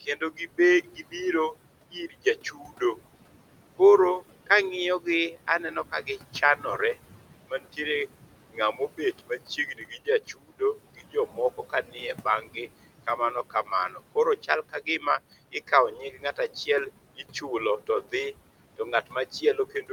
kendo gibiro ir jachudo. Koro kang'iyo gii aneno ka gichanore manitiere ng'amo bet machiegni gi jachudo gi jomoko kanie bang' gi kamano kamano. Koro chal kagima ikawo nying ng'at achiel ichulo todhi to ng'at machielo kendo